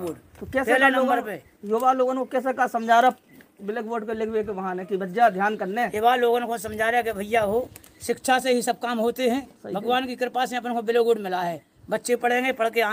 board तो कैसे number पे युवा लोगों को कैसे कहा समझा रहा ब्लैक बोर्ड को लिख के वहाँ की बच्चा ध्यान करने युवा लोगों को समझा रहा है कि भैया हो शिक्षा से ही सब काम होते हैं भगवान की कृपा से अपन को ब्लैक बोर्ड मिला है बच्चे पढ़ेंगे पढ़ के